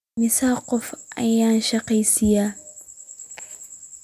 Immisa qof ayaad shaqeysaa?